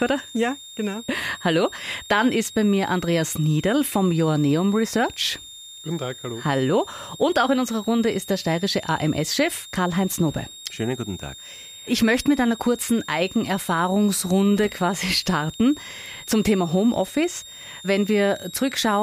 oder? Ja, genau. Hallo. Dann ist bei mir Andreas Niederl vom Joanneum Research. Guten Tag, hallo. Hallo. Und auch in unserer Runde ist der steirische AMS-Chef Karl-Heinz Nobe. Schönen guten Tag. Ich möchte mit einer kurzen Eigenerfahrungsrunde quasi starten zum Thema Homeoffice. Wenn wir zurückschauen,